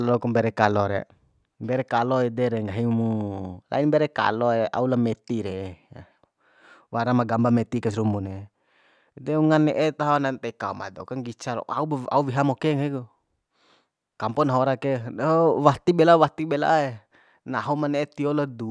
lo ku mbere kalo re mbere kalo ede re nggahi mu ain mbere kaloe au la meti re warama gamba meti ka sarumbu de de unga ne'e taho na nteka uma dou kanggica lo au au weham oke nggahi ku kampo nahu ara ake wati bela wati bela nahu ma ne'e tio la due